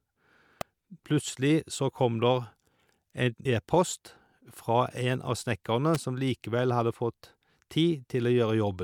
Plutselig så kom der en e-post fra en av snekkerne, som likevel hadde fått tid til å gjøre jobben.